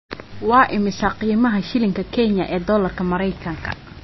Waa imisa qiimaha shilinka Kenya ee dollarka Maraykanka?